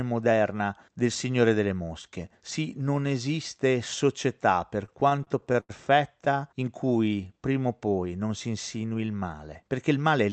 moderna del Signore delle Mosche. Sì, non esiste società, per quanto perfetta, in cui prima o poi non si insinui il male, perché il male è